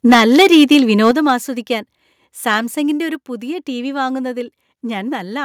നല്ല രീതിയിൽ വിനോദം ആസ്വദിക്കാൻ സാംസങ്ങിന്‍റെ ഒരു പുതിയ ടിവി വാങ്ങുന്നതിൽ ഞാൻ നല്ല